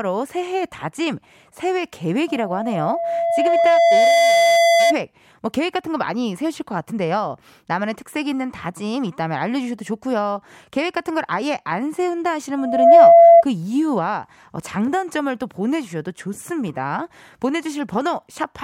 바로 새해 다짐, 새해 계획이라고 하네요. 지금이 딱 올해의 계획, 뭐 계획 같은 거 많이 세우실 것 같은데요. 나만의 특색 있는 다짐 있다면 알려주셔도 좋고요. 계획 같은 걸 아예 안 세운다 하시는 분들은요, 그 이유와 어, 장단점을 또 보내주셔도 좋습니다. 보내주실 번호,